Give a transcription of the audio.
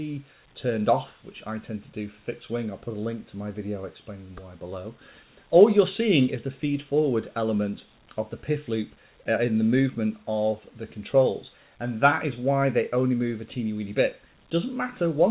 P turned off, which I tend to do for fixed wing, I'll put a link to my video explaining why below. All you're seeing is the feed forward element of the PIFF loop uh, in the movement of the controls. And that is why they only move a teeny weeny bit. Doesn't matter, once